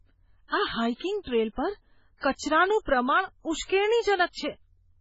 આ hiking trail પર કચરાનું પ્રમાણ ઉશ્કેરણીજનક છે.